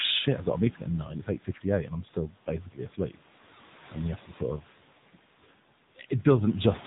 shit, I've got a meeting at nine. It's eight fifty-eight, and I'm still basically asleep." and you have to sort of. It doesn't just